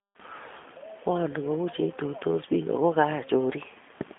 kwoni kou cheituisot biik ako kaa chorik